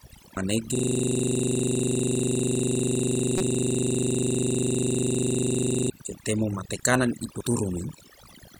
manege jo temo ma tekanan iputurungu